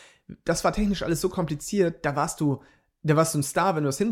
das war technisch alles so kompliziert, da warst du, da warst du ein Star, wenn du das